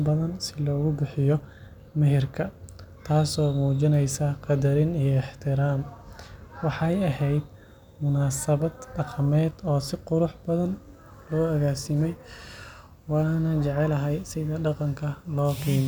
badan si loogu bixiyo meherka, taasoo muujinaysay qadarin iyo ixtiraam. Waxay ahayd munaasabad dhaqameed oo si qurux badan loo agaasimay, waana jeclahay sida dhaqanka loo qiimeeyo.